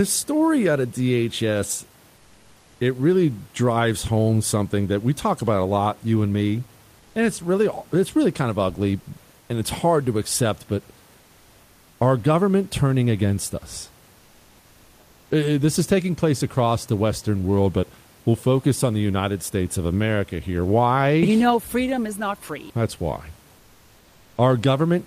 story out of DHS, it really drives home something that we talk about a lot, you and me, and it's really it's really kind of ugly, and it's hard to accept, but our government turning against us. This is taking place across the Western world, but we'll focus on the United States of America here. Why? You know, freedom is not free. That's why. Our government